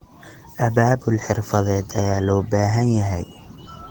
Abaabul xirfadeed ayaa loo baahan yahay.